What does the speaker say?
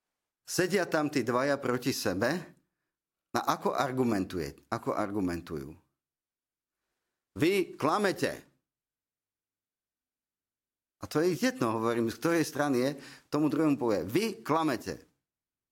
Sedia tam tí dvaja proti sebe a ako argumentuje, ako argumentujú. Vy klamete. A to je jedno, hovorím, z ktorej strany je, tomu druhému povie, vy klamete.